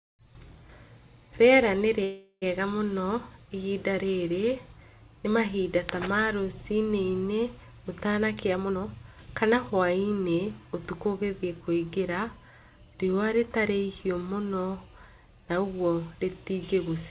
Rĩera nĩrĩega mũno ihinda rĩrĩ, nĩmahinda ta marũciinĩ-inĩ gũtanakĩa mũno kana huainĩ-inĩ ũtukũ ũtanathiĩ kũingĩra, riũa rĩgĩthiĩ kũingĩra naũguo rĩtingĩgũcina.